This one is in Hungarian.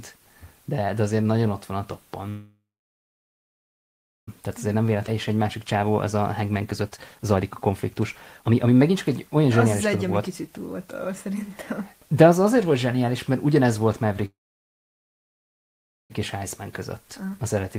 de, de azért nagyon ott van a toppon. Tehát azért nem véletlenül és egy másik csávó, az a hangman között zajlik a konfliktus, ami, ami megint csak egy olyan zseniális az, az egy, volt. kicsit túl volt ahol, szerintem. De az azért volt zseniális, mert ugyanez volt Maverick és Iceman között Aha. az eredeti